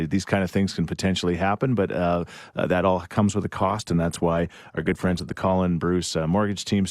these kind of things can potentially happen, but uh, uh, that all comes with a cost, and that's why our good friends at the Colin Bruce uh, Mortgage Team